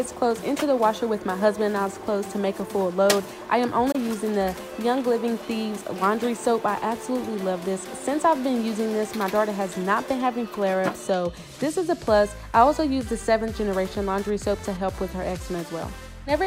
clothes into the washer with my husband and I's clothes to make a full load, I am only using the Young Living Thieves laundry soap. I absolutely love this. Since I've been using this, my daughter has not been having flare-ups, so this is a plus. I also use the 7th generation laundry soap to help with her eczema as well. Whenever